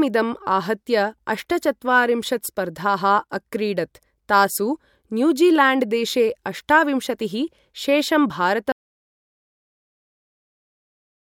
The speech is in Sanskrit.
दलमिदं आहत्य अष्टचत्वारिंशत् स्पर्धाः अक्रीडत्, तासु न्यूज़ील्याण्ड् देशे अष्टाविंशतिः, शेषं भारतं,